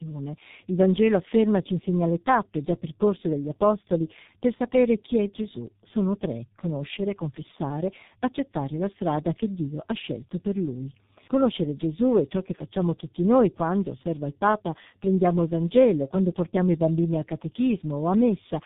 Il Vangelo afferma ci insegna le tappe già percorse dagli Apostoli per sapere chi è Gesù. Sono tre, conoscere, confessare, accettare la strada che Dio ha scelto per lui. Conoscere Gesù è ciò che facciamo tutti noi quando, osserva il Papa, prendiamo il Vangelo, quando portiamo i bambini al catechismo o a messa,